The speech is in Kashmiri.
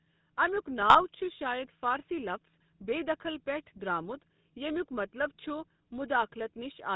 اَمیُک ناو چھُ شایَد فارسی لفظ بے دخل پٮ۪ٹھ درامُت یمیُک مطلب چھُ مُداخٕلَت نِش